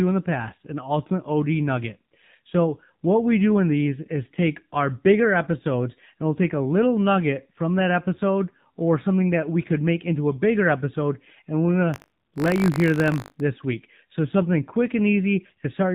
do in the past, an ultimate OD nugget. So what we do in these is take our bigger episodes and we'll take a little nugget from that episode or something that we could make into a bigger episode and we're going to let you hear them this week. So something quick and easy to start